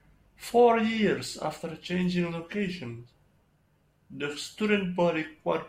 Four years after changing locations, the student body